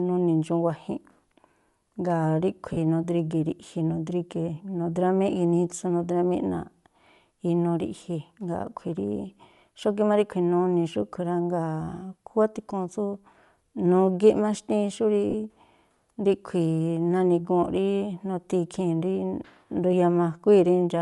nuni̱ ndxu̱un wa̱jinꞌ, ngáa̱ ríꞌkhui̱ nudrige̱ ri̱ꞌji̱ nudrige̱, nudrámíꞌ ginitsu nudrámíꞌ náa̱ꞌ inuu ri̱ꞌji̱, jngáa̱ a̱ꞌkhui̱ rí xógíꞌ má ríꞌkhui̱ nuni̱ xúꞌkhui̱ rá, jngáa̱ khúwá tikhuun tsú nugíꞌ má xtíín xú rí ríꞌkhui̱ nani̱guu̱nꞌ rí nuthi ikhii̱n rí nduyamakuíi̱ rí ndxaa̱